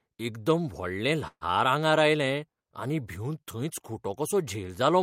एकदम व्हडलें ल्हार आंगार आयलें आनी भिवन थंयच खुटो कसो झेल जालो